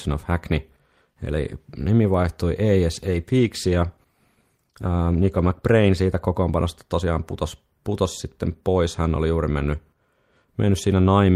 of Hackney. Eli nimi vaihtui ASAPiksi ja äh, Nico McBrain siitä kokoonpanosta tosiaan putosi putos sitten pois. Hän oli juuri mennyt, mennyt siinä naimisiin,